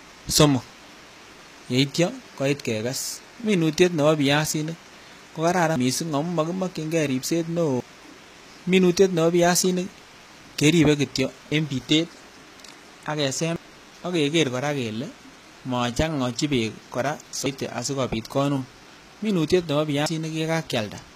somok yeityo koiit kekes, minutiet neboo biasinik ko kararan mising akoo mokimokying'e ribseet neoo, minutiet neboo biasinik keribe kityok en bitet ak kesember ak keker kora kelee mochong'ochi beek kora soitii asikobiit konuun, minutiet neboo biasinik yekakialda